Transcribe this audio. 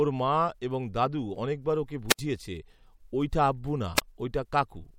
ওর মা এবং দাদু অনেকবার ওকে বুঝিয়েছে ঐঠা আব্বু না, ঐটা কাকু